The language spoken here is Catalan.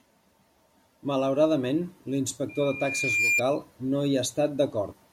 Malauradament, l'inspector de taxes local no hi ha estat d'acord.